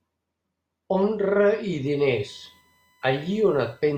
Honra i diners, allí on et